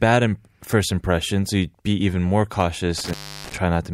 bad impression first impression, so you'd be even more cautious try not to